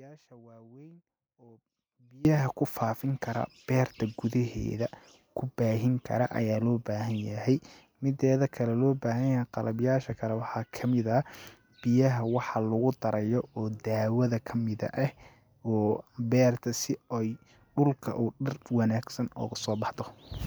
biyaha ku faafin kara beerta gudaheeda ,ku baahin kara ayaa loo baahan yahay ,mideeda kale loo baahan yahay qalab yaasha kale loo baahan yahay waxaa kamid ah ,biyaha waxa lagu darayo oo daawada kamid eh ,oo beerta si ooy dhulka oo dhir wanaagsan ooga soo baxdo.